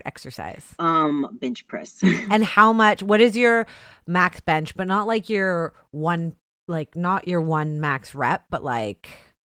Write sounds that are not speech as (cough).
exercise? Um, bench press. (laughs) and how much? What is your max bench? But not like your one, like not your one max rep, but like